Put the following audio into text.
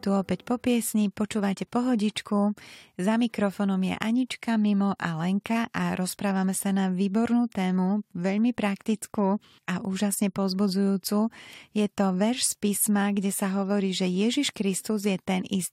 tu opäť po piesni, počúvate pohodičku. Za mikrofonom je Anička, Mimo a Lenka a rozprávame sa na výbornú tému, veľmi praktickú a úžasne pozbudzujúcu. Je to verš z písma, kde sa hovorí, že Ježiš Kristus je ten